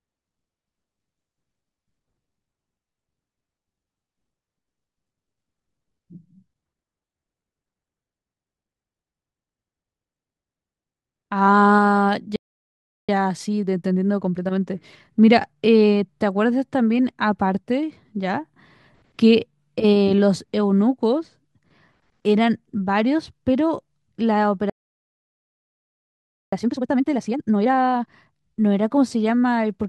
Ah, ya, sí, te entendiendo completamente. Mira, eh, ¿te acuerdas también, aparte, ya, que eh, los eunucos eran varios, pero la operación que supuestamente le hacían no era, no era como se llama, Eh, porque